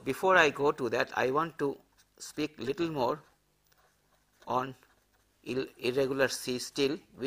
before I go to that, I want to speak little more on irregular sea still